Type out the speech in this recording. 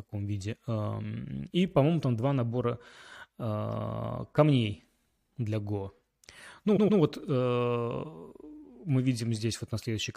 таком виде. И, по-моему, там два набора а, камней для Го. Ну вот э, мы видим здесь вот на следующей